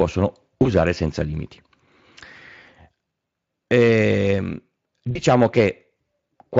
possono usare senza limiti eh, diciamo che